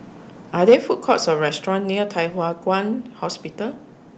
are there food courts or restaurants near Thye Hua Kwan Hospital